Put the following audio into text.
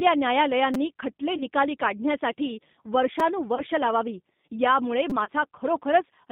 न्यायालयांनी खटले निकाली काढण्यासाठी वर्षानुवर्षं लावावी, यामुळे माझा खरोखरच